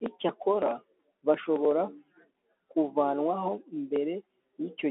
Icyakora bashobora kuvanwaho mbere y icyo